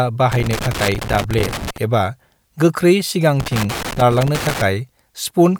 बाहायनो थाखाय दाब्ले एबा गोख्रै सिगांथिं नारलांनो थाखाय स्पून्ड